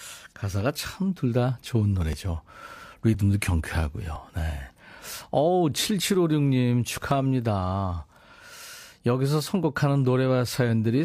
가사가 참 둘 다 좋은 노래죠. 리듬도 경쾌하고요. 네. 어우, 7756님 축하합니다. 여기서 선곡하는 노래와 사연들이